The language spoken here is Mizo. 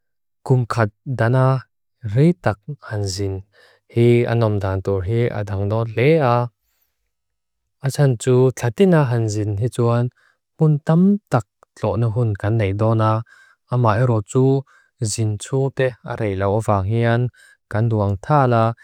kumkat dana reitak han zin. Hii anam dan tur he adhangod lea. Atsan tu tlatina han zin hituan pun tam tak loonuhun kan neidona. Ama ero tu zin tsu te areila ovahian kanduang thala